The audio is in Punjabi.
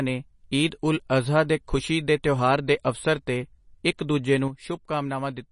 ਨੇ ਈਦ ਉਲ ਅਜ਼ਹਾ ਦੇ ਖੁਸ਼ੀ ਦੇ ਤਿਉਹਾਰ ਦੇ ਅਵਸਰ ਤੇ ਇੱਕ ਦੂਜੇ ਨੂੰ ਸ਼ੁਭਕਾਮਨਾਵਾਂ